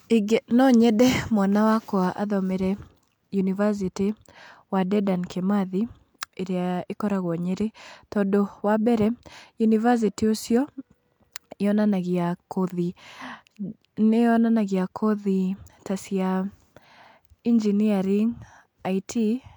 Ingĩ no nyende mwana wakwa athomere yunĩvasĩtĩ wa Dedan kimathi ĩrĩa ĩkoragwo nyerĩ, tondũ wa mbere yunĩvasĩtĩ ũcio yonanagia kothi, nĩ yonanagia kothi ta cia engineering IT